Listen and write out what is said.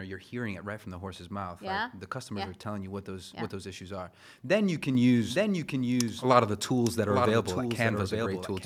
you're hearing it right from the horse's mouth. Yeah. The customers yeah. are telling you what those yeah. what those issues are. Then you can use a lot of the tools that are available, like Canva is a great tool